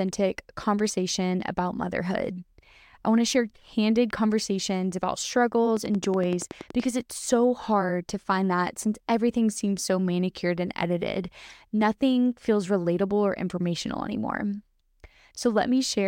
authentic conversation about motherhood. I want to share candid conversations about struggles and joys because it's so hard to find that since everything seems so manicured and edited. Nothing feels relatable or informational anymore. So, let me share